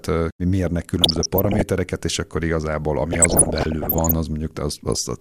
tehát mérnek különböző paramétereket, és akkor igazából ami azon belül van, az mondjuk az, az, az,